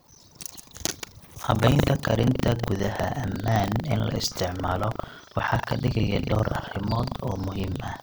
Habaynta karinta gudaha ammaan in la isticmaalo waxa ka dhigayaa dhowr arrimood oo muhiim ah.